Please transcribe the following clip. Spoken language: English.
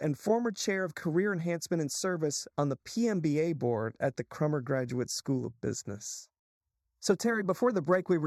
and former Chair of Career Enhancement and Service on the PMBA Board at the Crummer Graduate School of Business. So, Terry, before the break, we were